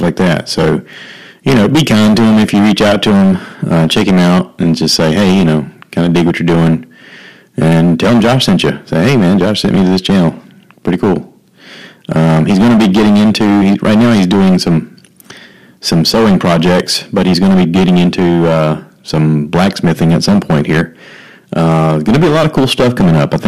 like that. So, you know, be kind to him if you reach out to him. Uh, check him out and just say, hey, you know, kind of dig what you're doing, and tell him Josh sent you. Say, hey, man, Josh sent me to this channel. Pretty cool. Um, he's going to be getting into he, right now. He's doing some some sewing projects, but he's going to be getting into uh, some blacksmithing at some point here. Uh, going to be a lot of cool stuff coming up. I think